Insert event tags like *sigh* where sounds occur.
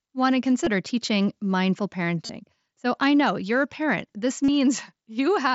want to consider teaching mindful parenting. So I know you're a parent. This means *laughs* you